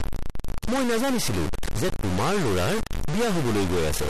মই নাজানিছিলোঁ যে তোমাৰ ল’ৰাৰ বিয়া হ’বলৈ গৈ আছে!